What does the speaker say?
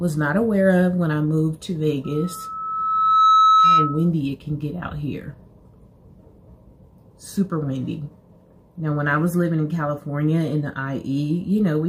was not aware of when I moved to Vegas, how windy it can get out here. Super windy. Now, when I was living in California in the IE, you know, we